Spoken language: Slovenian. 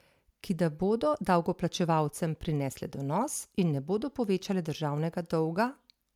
Ki da bodo davkoplačevalcem prinesle donos in ne bodo povečale državnega dolga?